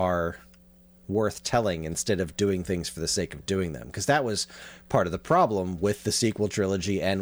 are worth telling instead of doing things for the sake of doing them. Because that was part of the problem with the sequel trilogy and